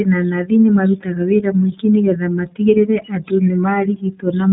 na nathi nĩ marutaga wĩra mũingĩ nĩgetha matigĩrĩre andũ nĩ marigitwo na